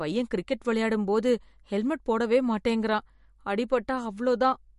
பையன் கிரிக்கெட் விளையாடும் போதும்போது ஹெல்மெட் போடவே மாட்டேங்கிறான், அடிபட்டா அவ்ளோ தான்.